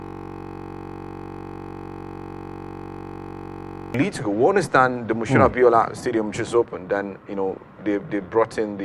political? We understand the Mushina hmm. Biola Stadium just opened, and you know they, they brought in